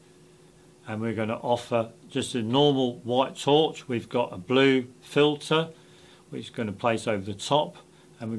and we're going to offer just a normal white torch. We've got a blue filter which is going to place over the top and we're